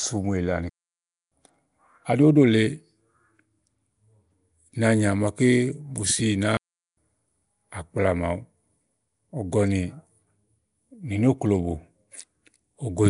osumu éle ànikà, kàɖi óɖò lèeè, nàanyà màakè bu si náàa kpla màaɖu, ɔ̀gɔ̀ni ni nóòklobò, ògòzè